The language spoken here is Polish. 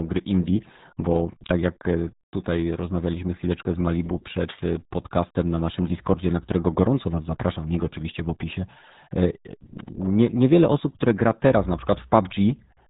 gry indie, bo tak jak e, tutaj rozmawialiśmy chwileczkę z Malibu przed e, podcastem na naszym Discordzie, na którego gorąco Was zapraszam, link oczywiście w opisie. E, nie, niewiele osób, które gra teraz na przykład w PUBG,